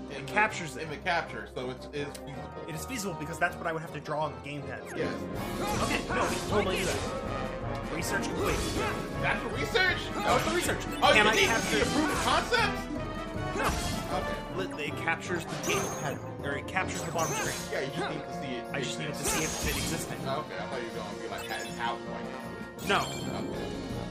It in captures the, it. In the capture, so it's, it is feasible. It is feasible because that's what I would have to draw on the gamepad. Yes. Okay, no, we totally do that. Research complete. That's the research? That was the research. Oh, can you I need capture... to prove concept? No. Okay. It captures the gamepad, or it captures the bottom screen. Yeah, you just need to see it. I just needed to see if it existed. Okay, I thought you were going to be like, how do I No.